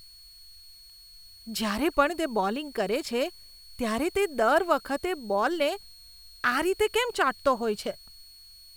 જ્યારે પણ તે બોલિંગ કરે છે ત્યારે તે દર વખતે બોલને આ રીતે કેમ ચાટતો હોય છે?